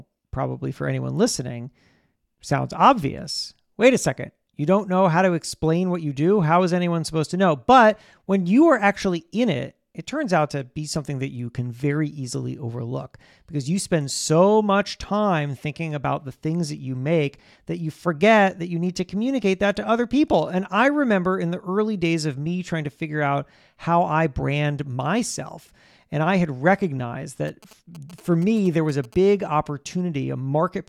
probably for anyone listening, sounds obvious. Wait a second. You don't know how to explain what you do. How is anyone supposed to know? But when you are actually in it it turns out to be something that you can very easily overlook because you spend so much time thinking about the things that you make that you forget that you need to communicate that to other people. And I remember in the early days of me trying to figure out how I brand myself. And I had recognized that for me, there was a big opportunity, a marketplace